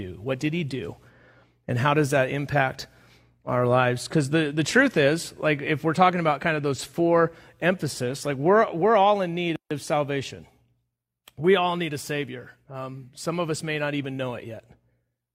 do? What did he do? And how does that impact our lives? Because the, the truth is, like, if we're talking about kind of those four emphasis, like, we're, we're all in need of salvation. We all need a Savior. Um, some of us may not even know it yet,